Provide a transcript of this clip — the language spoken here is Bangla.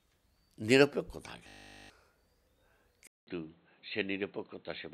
নিরপেক্ষ থাকেন কিন্তু সে নিরপেক্ষতা সে